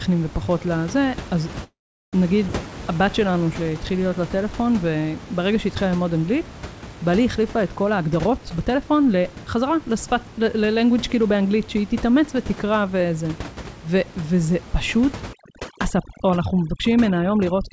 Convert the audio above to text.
הטכניים ופחות לזה, אז נגיד הבת שלנו שהתחיל להיות לה טלפון, וברגע שהתחילה ללמוד אנגלית, בעלי החליפה את כל ההגדרות בטלפון לחזרה, לשפת, ללנגוויג' כאילו באנגלית, שהיא תתאמץ ותקרא וזה. ו, וזה פשוט, הספ... או אנחנו מבקשים ממנה היום לראות כאילו אם היא